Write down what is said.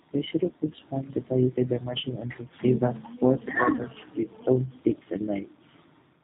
Kayserispor fans retaliated by marching onto the Sivasspor supporters with stones, sticks and knives.